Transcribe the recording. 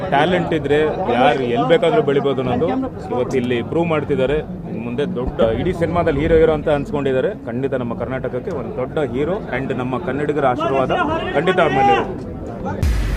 talent ಇದ್ರೆ ಯಾರು ಎಲ್ಲಿ ಬೇಕಾದ್ರೂ ಬೆಳಿಬೋದು ಅನ್ನೋದು ಇವತ್ತು ಇಲ್ಲಿ ಪ್ರೂವ್ ಮಾಡ್ತಿದ್ದಾರೆ ಮುಂದೆ ದೊಡ್ಡ ಇಡೀ ಸಿನಿಮಾದಲ್ಲಿ ಹೀರೋ ಹೀರೋ ಅಂತ ಅನ್ಸ್ಕೊಂಡಿದ್ದಾರೆ ಖಂಡಿತ ನಮ್ಮ ಕರ್ನಾಟಕಕ್ಕೆ ಒಂದು ದೊಡ್ಡ ಹೀರೋ ಆ್ಯಂಡ್ ನಮ್ಮ ಕನ್ನಡಿಗರ ಆಶೀರ್ವಾದ ಖಂಡಿತ ಅವ್ರ ಮೇಲೆ